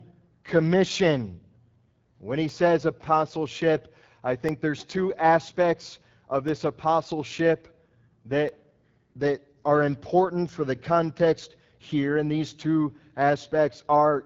commission. When he says apostleship, I think there's two aspects of this apostleship that, that are important for the context here, and these two aspects are